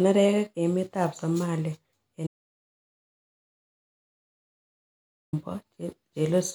neregek emet ab Somalia en bo